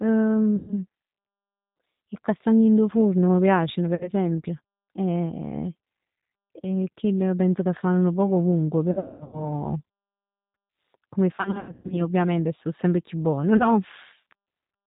'E castang dint 'o furn m' piaceno per esempio e chell pens ca s' fann nu poc ovunque, però. Come 'e fann 'a casa mij 'e fann semp chiù bon